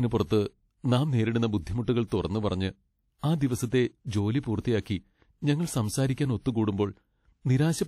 ഓഫീസിനുപുറത്ത് നാം നേരിടുന്ന ബുദ്ധിമുട്ടുകൾ തുറന്നുപറഞ്ഞ്, ആ ദിവസത്തെ ജോലി പൂർത്തിയാക്കി ഞങ്ങൾ സംസാരിക്കാൻ ഒത്തുകൂടുമ്പോൾ